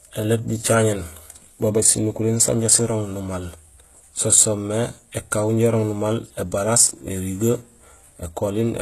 Ēni léét jicaŋéén babay sinukuréén sanja sirong numaal so soomé ékaaw inja érong numaal, ébalas, érigee, ékoliin,